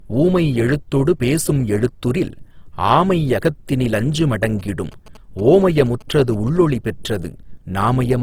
ஊமை யெழுத்தொடு பேசுந் எழுத்துறில் ஆமை யகத்தினி லஞ்சு மடங்கிடும் ஓமய முற்றது உள்ளொளி பெற்றது நாமய